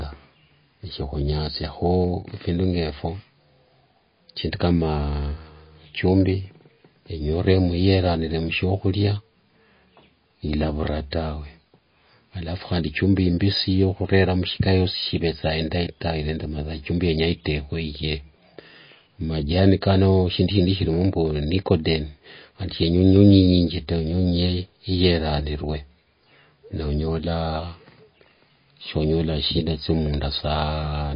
neshikhunyasia. Phindu ngephio, shindu kama ichumbi oremo iyeranire mushiakhulia ilavhura tawe. Alafu handi ichumbi imbisi khurerera mshikae yosi sivethanga indai tawe ilinende madhara. Ichumbi yenyanga itekhwe iyee. Majani kano shindu shindi shilimo mbu nicoden khandi shivienya onywe inyingi yenya onywe iyeranurue nonyola shonyola thishida thia munda sana